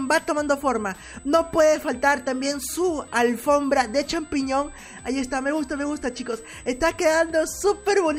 va tomando forma. No puede faltar también su alfombra de champiñón. Ahí está, me gusta, me gusta chicos. Está quedando súper bonita